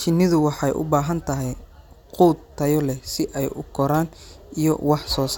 Shinnidu waxay u baahan tahay quud tayo leh si ay u koraan iyo wax soo